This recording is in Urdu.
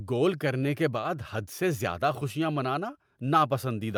گول کرنے کے بعد حد سے زیادہ خوشیاں منانا ناپسندیدہ